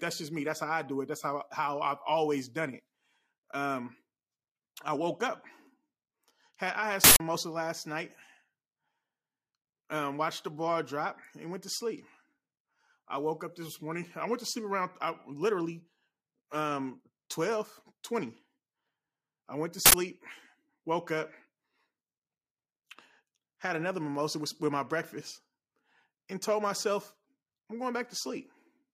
That's just me. That's how I do it. That's how how I've always done it. Um, I woke up. Had I had some mimosa last night. Um, watched the ball drop and went to sleep. I woke up this morning. I went to sleep around I, literally um 12, 20. I went to sleep, woke up, had another mimosa with, with my breakfast, and told myself, I'm going back to sleep.